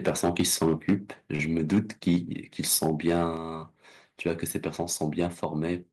personnes qui s'en occupent, je me doute qu'ils qu'ils sont bien, tu vois, que ces personnes sont bien formées